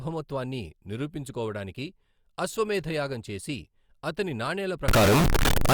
సార్వభౌమత్వాన్ని నిరూపించుకోవడానికి అశ్వమేధ యాగం చేసి, అతని నాణేల ప్రకారం,